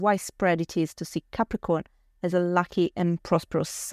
widespread it is to see Capricorn as a lucky and prosperous sign.